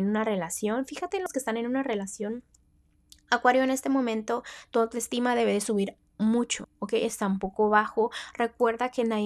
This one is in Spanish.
en una relación. Fíjate en los que están en una relación Acuario, en este momento tu autoestima debe de subir mucho, ¿ok? Está un poco bajo. Recuerda que nadie